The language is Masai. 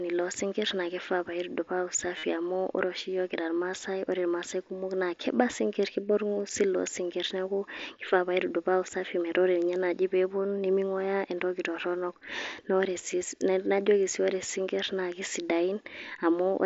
lo sinkirr, ba kifaa paaku safi amu ore oshi yiok kira irmaasai, ore irmaasai kumok na kiba isinkirr. Kiba orng'usil lo sinkirr. Neeku kifaa paitudupaa usafi metaa ore nye nai peponu, niming'ua entoki torronok. Ore si najoki si ore isinkirr kesidain, amu